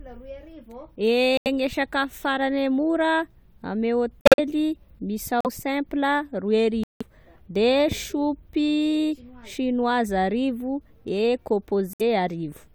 E gne sakafo farane mora ame hôtely misao simple roy arivo, de soupy chinoise arivo, e composé arivo.